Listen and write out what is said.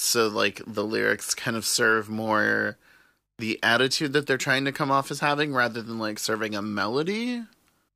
so like the lyrics kind of serve more the attitude that they're trying to come off as having rather than like serving a melody.